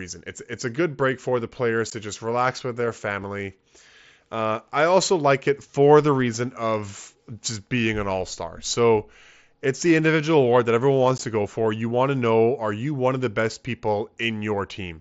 reason. It's it's a good break for the players to just relax with their family. Uh, I also like it for the reason of just being an all star. So it's the individual award that everyone wants to go for. You want to know are you one of the best people in your team?